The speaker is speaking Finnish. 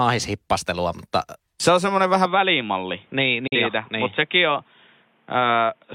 maahishippastelua, mutta... Se on semmoinen vähän välimalli niin, niin siitä, niin. mutta sekin on äh,